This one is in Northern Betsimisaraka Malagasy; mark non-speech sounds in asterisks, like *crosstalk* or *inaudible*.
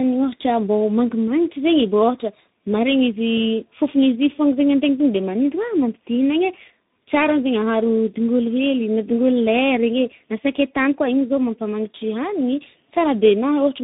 hanigny ôhatra mbô mangi-magnitry zaigny e, mbô ôhatra maregny izy ih, fofon’izi fôgna zagny an-tegna to nde manintogna, ah mampite ihinagna e, tsara zaigny aharo dingolo hely, na dingolo ley regny e, *hesitation* saketany koà igny zao mampamangitry hanigny i, tsara be. Na ôhatry